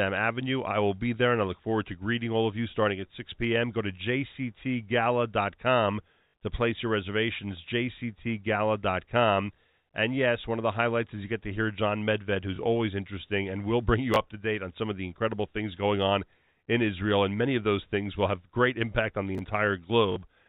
Avenue. I will be there, and I look forward to greeting all of you starting at six p.m. Go to jctgala.com to place your reservations. jctgala.com. And yes, one of the highlights is you get to hear Jon Medved, who's always interesting and will bring you up to date on some of the incredible things going on in Israel, and many of those things will have great impact on the entire globe